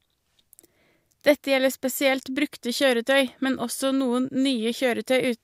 Dette gjelder spesielt brukte kjøretøy , men også noen nye kjøretøy